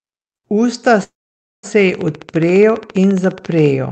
Usta se ji odprejo in zaprejo.